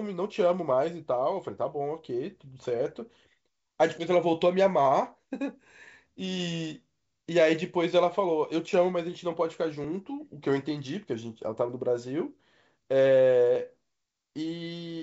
não te amo mais e tal. Eu falei, tá bom, ok, tudo certo. Aí depois ela voltou a me amar e e aí depois ela falou, eu te amo, mas a gente não pode ficar junto, o que eu entendi, porque a gente, ela tava no Brasil. É, e,